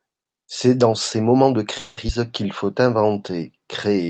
C’est dans ces moments de crise qu’il faut inventer, créer,